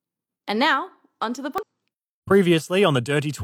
And now, onto the Previously on the Dirty